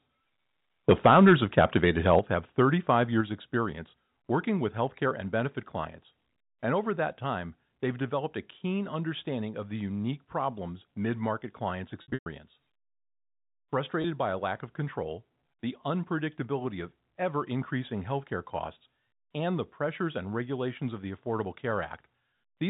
The founders of Captivated Health have 35 years' experience working with healthcare and benefit clients. And over that time, they've developed a keen understanding of the unique problems mid market clients experience. Frustrated by a lack of control, the unpredictability of ever increasing healthcare costs, and the pressures and regulations of the Affordable Care Act, these